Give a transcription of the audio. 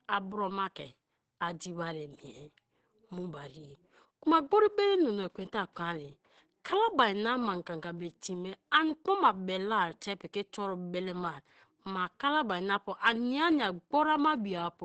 abro ma ke adi wari mie mu bari ye; kuma gberi bere nunu ekwen te a kon ye; kalabari na ma ganga me te me ani kpo ma belea te piki tor belema k'ma kalabari napu ania nia gbori ama bio-apu